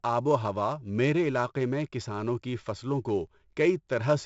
آب و ہوا میرے علاقے میں کسانوں کی فصلوں کو کئی طرح